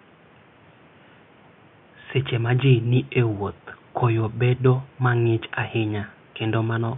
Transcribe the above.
Seche ma ji ni e wuoth, koyo bedo mang'ich ahinya, kendo mano